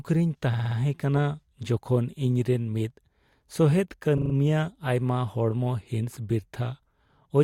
ᱫᱩᱠᱷ ᱨᱤᱧ ᱛᱟᱦᱮᱸ ᱠᱟᱱᱟ ᱡᱚᱠᱷᱚᱱ ᱤᱧ ᱨᱮᱱ ᱢᱤᱫ ᱥᱚᱦᱮᱫ ᱠᱟᱹᱢᱤᱭᱟᱹ ᱟᱭᱢᱟ ᱦᱚᱲᱢᱚ ᱦᱤᱸᱥ ᱵᱤᱨᱛᱷᱟᱹ